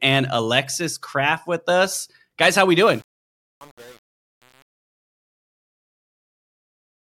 and Alexis Kraft with us, guys. How we doing? I'm great. I'm I'm doing very well. Thank you for having